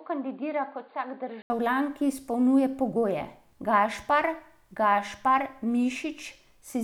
kandidira kot vsak državljan, ki izpolnjuje pogoje: "Gašpar Gašpar Mišič si